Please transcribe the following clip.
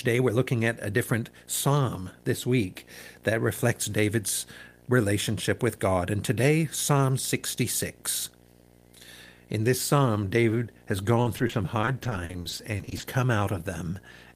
day we're looking at a different psalm this week that reflects David's relationship with God. And today, Psalm 66. In this psalm, David has gone through some hard times and he's come out of them